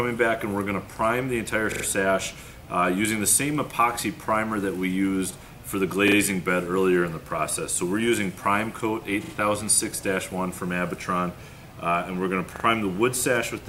coming back and we're gonna prime the entire sash uh, using the same epoxy primer that we used for the glazing bed earlier in the process. So we're using Prime Coat 8006-1 from Abatron, uh, and we're gonna prime the wood sash with